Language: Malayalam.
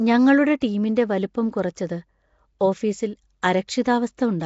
ഞങ്ങളുടെ ടീമിന്‍റെ വലിപ്പം കുറച്ചത് ഓഫീസിൽ അരക്ഷിതാവസ്ഥ